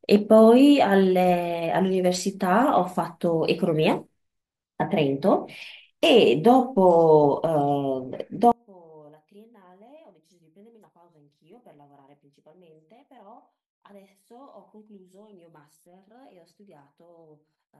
E poi alle- all'università ho fatto economia a Trento e dopo, eh, dopo la triennale ho deciso di prendermi una pausa anch'io per lavorare principalmente, però Adesso ho concluso il mio master e ho studiato